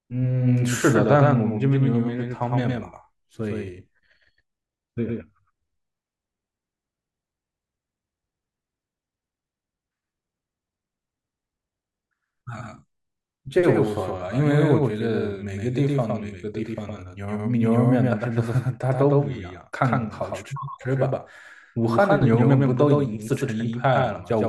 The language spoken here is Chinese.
嗯，是的，但我们这边牛肉面是汤面吧，所以。这个无所谓吧，因为我觉得每个地方每个地方的牛肉牛肉面，但是都 它都不一样，看好吃不好吃吧。武汉的牛肉面不都已经自成一派了吗？叫